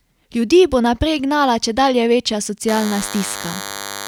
Ljudi bo naprej gnala čedalje večja socialna stiska.